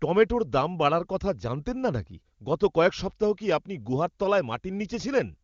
টমেটোর দাম বাড়ার কথা জানতেন না নাকি? গত কয়েক সপ্তাহ কি আপনি গুহার তলায় মাটির নীচে ছিলেন?